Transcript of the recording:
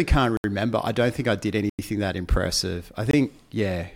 can't remember. I don't think I did anything that impressive. I think, yeah,